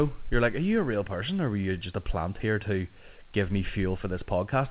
You're like, are you a real person or were you just a plant here to give me fuel for this podcast